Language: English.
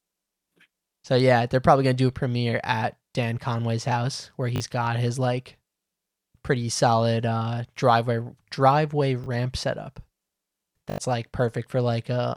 So yeah, they're probably gonna do a premiere at Dan Conway's house where he's got his like pretty solid uh driveway driveway ramp setup. That's like perfect for like a,